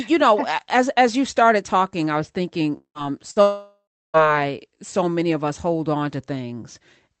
you know, as as you started talking, I was thinking um, so why so many of us hold on to things